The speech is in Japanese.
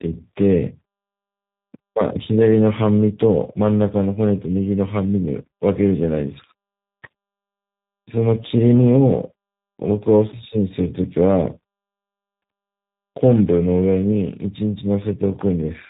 ていって、まあ、左の半身と真ん中の骨と右の半身に分けるじゃないですか。その切り身を僕はお寿司にするときは昆布の上に1日乗せておくんで